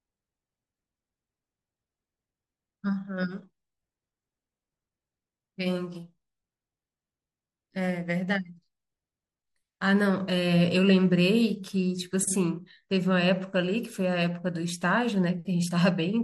Aham, entendi. É verdade. Ah, não, é, eu lembrei que, tipo assim, teve uma época ali, que foi a época do estágio, né, que a gente tava bem